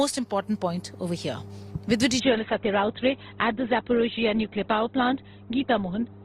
important point over here. With video journalist Satya Rautre at the Zaporizhia nuclear power plant, Geeta Mohan